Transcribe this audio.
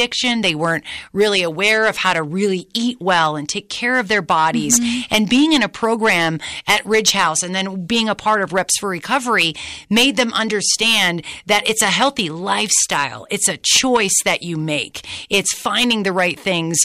addiction. They weren't really aware of how to really eat well and take care of their bodies. Mm-hmm. And being in a program at Ridge House and then being a part of Reps for Recovery made them understand that it's a healthy lifestyle. It's a choice that you make. It's finding the right things